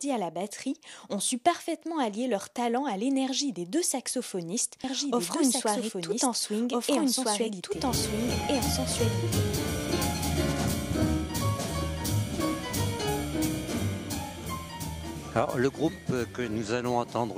à la batterie ont su parfaitement allier leur talent à l'énergie des deux saxophonistes offrant une soirée tout en swing et en sensualité. le groupe que nous allons entendre